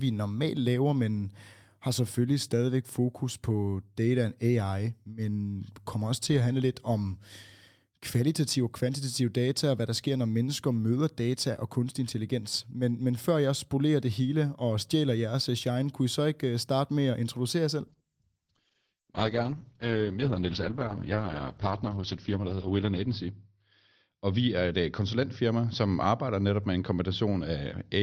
vi normalt laver, men har selvfølgelig stadigvæk fokus på data and AI, men kommer også til at handle lidt om kvalitativ og kvantitativ data, og hvad der sker, når mennesker møder data og kunstig intelligens. Men, men før jeg spolerer det hele og stjæler jeres eh, shine, kunne I så ikke eh, starte med at introducere jer selv? Meget gerne. Øhm, jeg hedder Niels Alberg. Jeg er partner hos et firma, der hedder Will Agency. Og vi er et eh, konsulentfirma, som arbejder netop med en kombination af